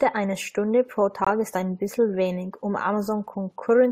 eine Stunde pro Tag ist ein bissl wenig, um Amazon Konkurrenz